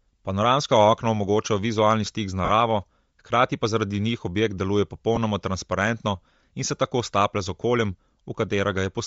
Panoramska okna omogočajo vizualni stik z naravo, hkrati pa zaradi njih objekt deluje popolnoma transparentno in se tako staplja z okoljem, v katerega je